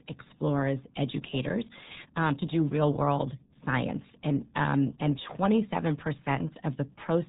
explorers educators um, to do real world science and um, and 27% of the proceeds